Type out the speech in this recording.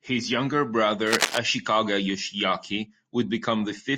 His younger brother Ashikaga Yoshiaki would become the